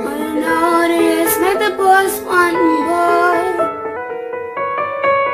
Wanna notice, make the boys want more.